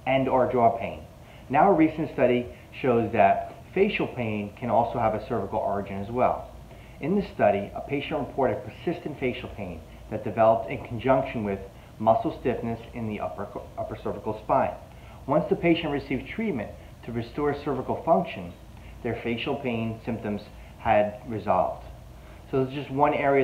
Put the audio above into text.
and or jaw pain. Now a recent study shows that facial pain can also have a cervical origin as well. In this study, a patient reported persistent facial pain that developed in conjunction with muscle stiffness in the upper, upper cervical spine. Once the patient received treatment to restore cervical function, their facial pain symptoms had resolved. So it's just one area